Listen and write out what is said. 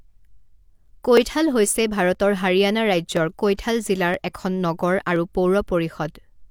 কৈথাল হৈছে ভাৰতৰ হাৰিয়ানা ৰাজ্যৰ কৈথাল জিলাৰ এখন নগৰ আৰু পৌৰ পৰিষদ।